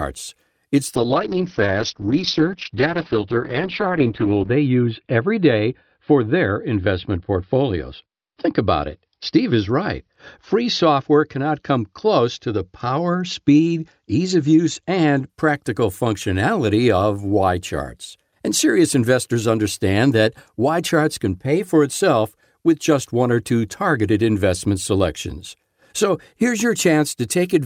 It's the lightning fast research, data filter, and charting tool they use every day for their investment portfolios. Think about it. Steve is right. Free software cannot come close to the power, speed, ease of use, and practical functionality of YCharts. And serious investors understand that YCharts can pay for itself with just one or two targeted investment selections. So here's your chance to take